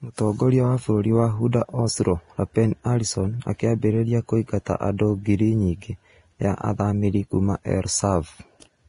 Mũtongoria wa bũrũri wa Honder Oslo Lapen Arison akĩambĩrĩria kũingata andũ ngiri nyingĩ ya athamĩri kuma El Sav.